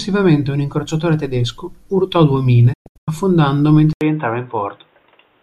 Successivamente un incrociatore tedesco urtò due mine, affondando mentre rientrava in porto.